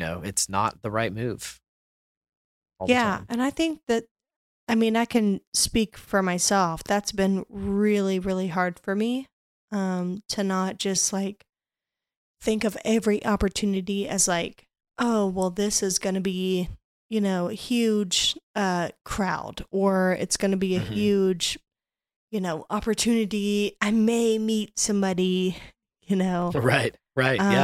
know it's not the right move yeah, and I think that I mean, I can speak for myself. That's been really really hard for me um to not just like think of every opportunity as like, oh, well this is going to be, you know, a huge uh crowd or it's going to be a mm-hmm. huge you know, opportunity. I may meet somebody, you know. Right. Right.